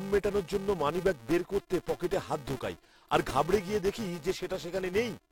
মেটানোর জন্য মানিব্যাগ বের করতে পকেটে হাত ঢোকাই। আর ঘাবড়ে গিয়ে দেখি যে সেটা সেখানে নেই!